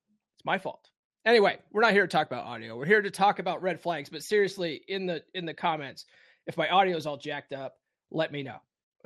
It's my fault. Anyway, we're not here to talk about audio. We're here to talk about red flags. But seriously, in the in the comments, if my audio is all jacked up, let me know.